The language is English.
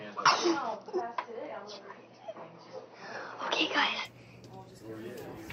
Yeah. okay, guys.